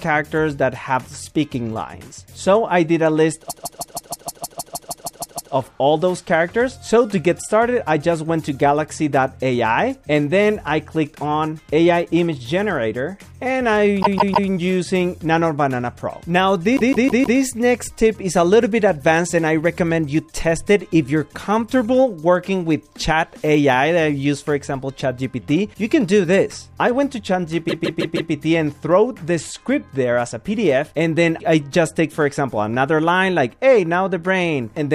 characters that have speaking lines. So I did a list of all those characters. So to get started, I just went to galaxy.ai and then I clicked on AI image generator and I'm using Nano Banana Pro. Now this next tip is a little bit advanced and I recommend you test it if you're comfortable working with chat AI that I use for example ChatGPT, you can do this. I went to ChatGPT and throw the script there as a PDF and then I just take for example another line like hey now the brain and